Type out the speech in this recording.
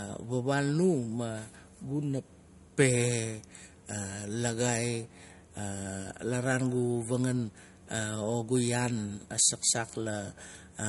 vawaal nu ma guna pe laggau. Laraangu vangan o gu yaan a saksak la